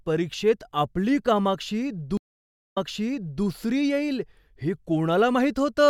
परीक्षेत आपली कामाक्षी दुसरी येईल हे कोणाला माहीत होतं?